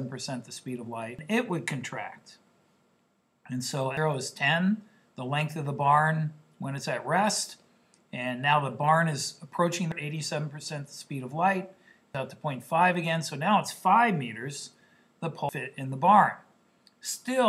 87% the speed of light, and it would contract. And so L0 is 10, the length of the barn when it's at rest. And now the barn is approaching the at 87% the speed of light. out to 0.5 again. So now it's 5 meters. The pole fit in the barn. Still